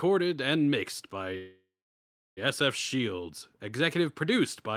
recorded, and mixed by SF Shields, executive produced by